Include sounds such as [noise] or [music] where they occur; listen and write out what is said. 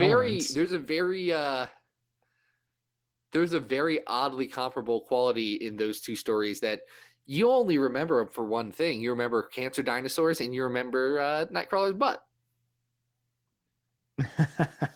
very elements. there's a very uh there's a very oddly comparable quality in those two stories that you only remember them for one thing. You remember cancer dinosaurs and you remember uh, Nightcrawler's butt. [laughs]